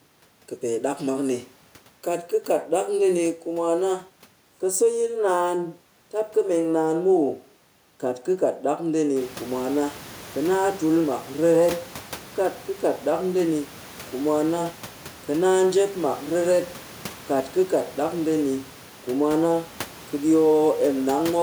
kɨpee ɗak mak ni. kat ka kat ɗak ndeni ku mwaan na, ka so yil naan. Tap ka meng naan muw. Kat ka kat ɗak ndeni ku mwaan na, ka naa tul mak riret. Kat ka kat dak ndeni ku mwaan na, ka naa njep mak riret. Kat ka kat ɗak ndeni ku mwaan na, ka ɗyoo em nang mop